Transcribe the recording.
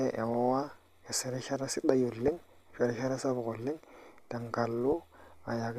ewa aisho erishata sidai oleng, ashu erishata sapuk oleng, tenkalo ayaki